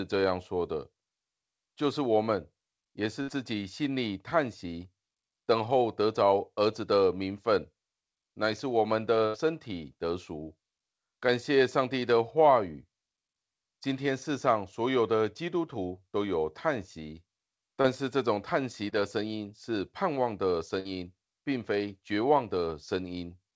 这样说的：“就是我们，也是自己心里叹息，等候得着儿子的名分，乃是我们的身体得赎。”感谢上帝的话语。今天世上所有的基督徒都有叹息。但是这种叹息的声音是盼望的声音，并非绝望的声音。